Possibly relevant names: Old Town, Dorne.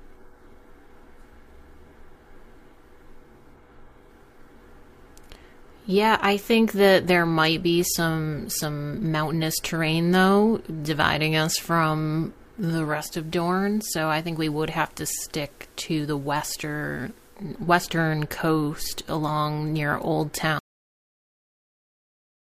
Yeah, I think that there might be some some mountainous terrain though dividing us from the rest of Dorne, so I think we would have to stick to the western western coast along near Old Town